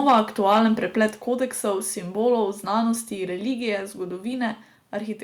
aktualen preplet kodeksov, simbolov, znanosti, religije, zgodovine,